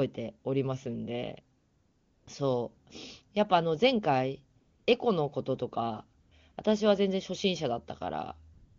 えておりますんで、そう。やっぱあの前回、エコのこととか、私は全然初心者だったから、